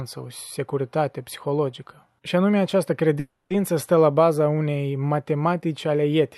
o securitate psihologică. Și anume această credință stă la baza unei matematici ale